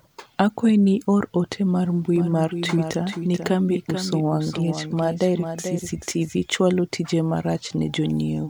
akwayi ni ior ote mar mbui mar twita ni kambi uso wang' liech ma directv chwalo tije marach ne jonyiewo